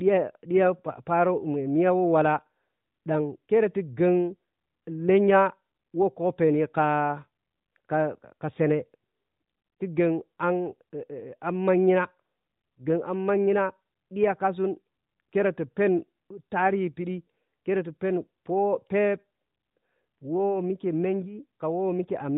dhiya dhiya pharo miya wo walla ɗan kere ti gheng lenya wo khopeni ka ka shene ti gheng am am maghina gheng am maghina ɗhiya ka sun kere ti pheni tarihi phiɗi keri ti pheni pha phei wo ike mengi ka wo mike a